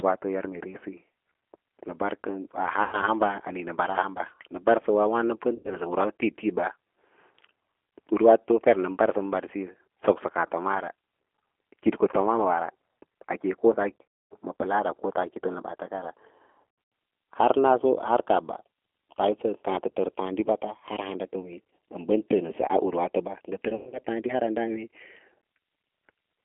urwaato yarme risi ɓa a haa hamba, ale nə mbara hanba nə mba səwa wainə ɓən nəsə ma ur w ǎ no tīī tīī ba urwaato fer nən mbar sən mbar siyo soksoko tomaa ra kit ko tomaa ngawa ra a kem ko saa ma pəlaara ra kosa kito ma baata ka ra har naso har kaaba don tən kaã tə tər ɓaats ko pərtəra ka tər maasa bəka ngə toma, sə tər han sə wěě handa lǎǎdi